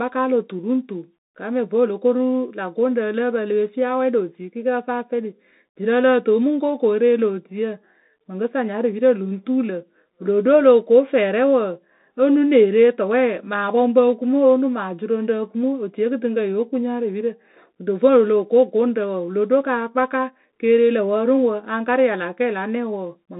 kpaka lö tu ru ŋ tu gaameye vǝ́ o lo ko ru lâ gʊŋrǝ ǝ lǝ́ǝ pǝ e le pe fii a wɛ lö tui kɩɩkɩɩ ǝ fǝ a fɛlɩ. Jirǝ ǝ lǝh tɨ mǝ ŋko ko e re lô otuiyǝ mǝŋkǝsa nyarɨpirǝ lǝŋ tuu lǝ̈. Wǝ loo ɖo o loh ko fɛɛrɛ wǝǝ, o nuŋ ŋ́ nee re tʊwɛ maa apɔŋpǝ o ku mǝ o onuŋ maa juroŋrǝ o ku mǝ otuiye kɨtɨŋkǝ yo kuŋ nyarɩpirǝ kǝto vǝ́ o loh ko gʊŋrǝ wǝǝ ;w lo ɖo ka kpaka ke re lǝ̈ wǝ rǝ ŋ wǝ, a ŋ ka ria lä kɛ la nɛ wǝǝ,